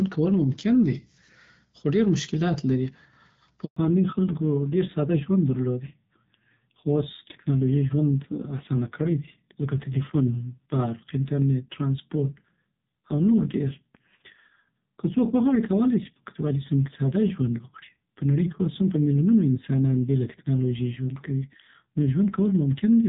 کول ممکن دي خو ډیر مشکلات لری. پخوانوی خلکو ډېر ساده ژوند درلود. خو اوس ټکنالوژي ژوند اسان کړی دی، لکه تلفون، برق، انترنیت، ترانسپورت او نور ډیر. که څوک وغواړي، کولی شي په کلیوالو سیمو کې ساده ژوند وکړي. په نړی کی اوس هم په میلیونونو انسانان بی له تکنالوژی ژوند کوی. نو ژوند کول ممکن دي،